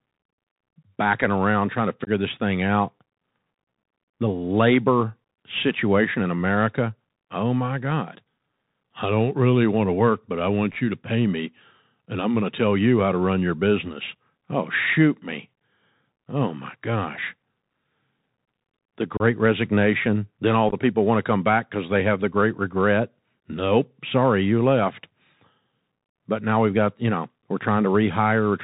backing around trying to figure this thing out. The labor situation in America, oh my God. I don't really want to work, but I want you to pay me, and I'm going to tell you how to run your business. Oh, shoot me. Oh my gosh. The great resignation. Then all the people want to come back because they have the great regret. Nope, sorry, you left. But now we've got, you know, we're trying to rehire. We're